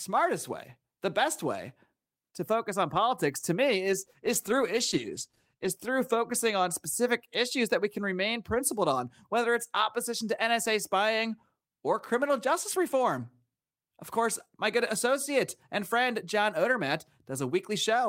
smartest way, the best way to focus on politics to me is, is through issues is through focusing on specific issues that we can remain principled on, whether it's opposition to NSA spying or criminal justice reform. Of course, my good associate and friend John Odermatt does a weekly show